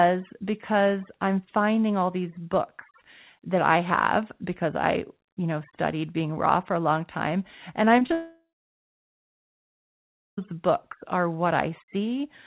because I'm finding all these books that I have because I, you know, studied being raw for a long time. And I'm just books are what I see